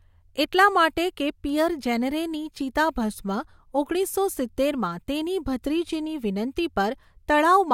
એટલા માટે કે પિયર જેનરેની ચિતાભસ્મ ઓગણીસો સિત્તેરમાં તેની ભત્રીજીની વિનંતી પર તળાવમાં